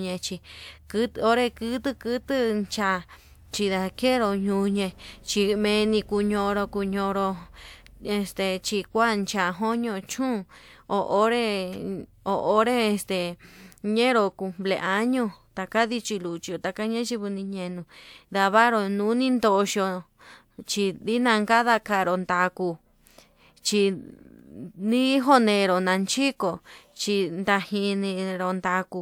chikutu kutu cha chindakeru ñuñe chí kuñonro kuñonro este chijuan kua koño chun, ho onré ho onré este ñenru cumpleaño takadi chi luchi takadi, ñañayinguu niñeño ndavaru nuni ndoxhio chin ndikan kanro ta'a kuu xhidijunero nanchiko chi ndajini nondaku.